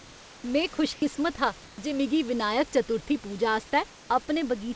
में खुशकिस्मत हा जे मिगी विनायक चतुर्थी पूजा आस्तै अपने बगीचे